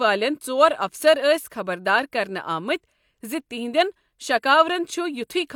والٮ۪ن ژور افسر ٲس خبردار کرنہٕ آمٕتۍ زِ تہنٛدٮ۪ن شَکاوَرن چھُ یُتھُے